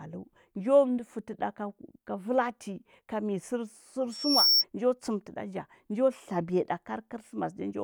maləu, njo fətə ka vəla ti sər səma njo tsəmə təɗa ja, njo tlabiya da kara kəresəmas ja njo